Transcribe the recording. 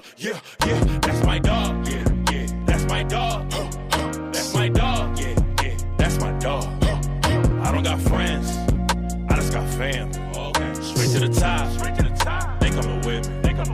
yeah, yeah, that's my dog. Yeah, yeah, that's my dog. That's my dog. Yeah, yeah, that's my dog. I don't got friends, I just got fam. Straight to the top. Straight to the top. Think I'm a whip. Think